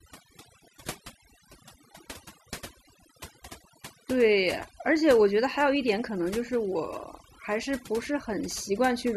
对，而且我觉得还有一点可能就是我还是不是很习惯去